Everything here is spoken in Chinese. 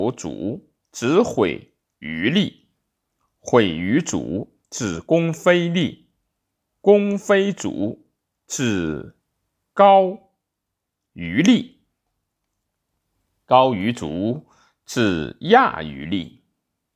族指毁于利，毁于族子公非利，公非族子高于利，高于族子亚于利，